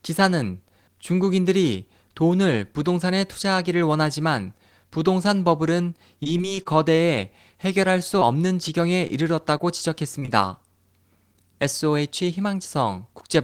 기사는 중국인들이 돈을 부동산에 투자하기를 원하지만 부동산 버블은 이미 거대해 해결할 수 없는 지경에 이르렀다고 지적했습니다. SOH 희망지성